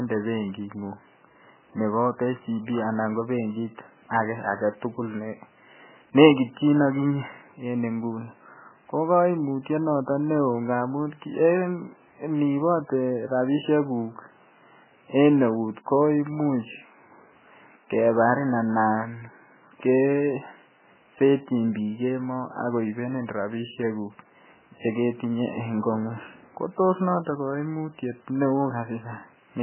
kende benging'ung nebo KCB anan ko benkit age agetugul nenekitchin okinyeen inguni, ko koimutyet noton neo ngamun iniibote rabisiekuk en eut koimuch kebarin anan kesetyin biik kemoi ak koibenin rabisiekuk cheketinye en kong'ung, ko tos noton koimutyet neo kabisa